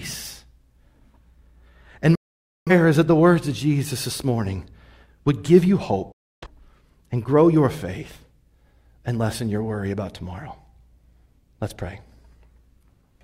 peace. And prayer is that the words of Jesus this morning would give you hope and grow your faith and lessen your worry about tomorrow. Let's pray.